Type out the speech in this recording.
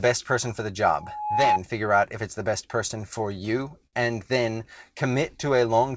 best person for the job. Then figure out if it's the best person for you. And then commit to a long